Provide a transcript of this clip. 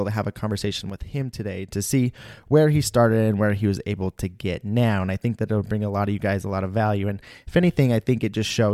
able to have a conversation with him today to see where he started and where he was able to get now. And I think that it'll bring a lot of you guys a lot of value. And if anything, I think it just shows